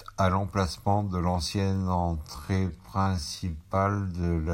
à l'emplacement de l'ancienne entrée principale de